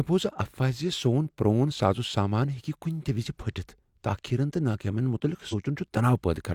بوز افواہہ زِ سون پرون سازٕ سامان ہیکہِ کُنہِ تہِ وِزِ پھُٹِتھ۔ تاخیرن تہٕ ناکامین متعلق سونچُن چھُ تناو پٲدٕ